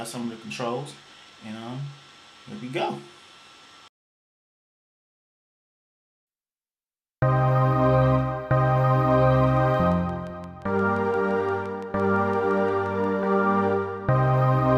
That's some of the controls, and um, here we go.